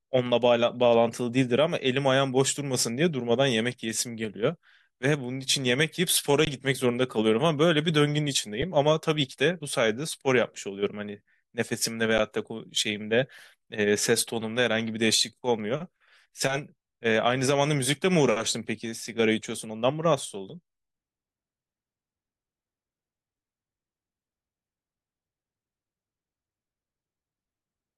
onunla bağla- bağlantılı değildir ama elim ayağım boş durmasın diye durmadan yemek yesim geliyor. Ve bunun için yemek yiyip spora gitmek zorunda kalıyorum ama böyle bir döngünün içindeyim. Ama tabii ki de bu sayede spor yapmış oluyorum. Hani nefesimde veyahut da ko- şeyimde e, ses tonumda herhangi bir değişiklik olmuyor. Sen e, aynı zamanda müzikle mi uğraştın peki? Sigara içiyorsun ondan mı rahatsız oldun?